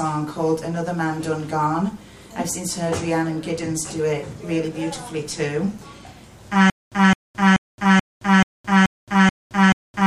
song called Another Man Done Gone I've seen Surgery and Giddens do it really beautifully too. And